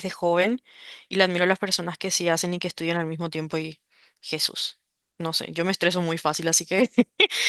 joven. Y le admiro a las personas que sí hacen y que estudian al mismo tiempo. Y Jesús, no sé, yo me estreso muy fácil, así que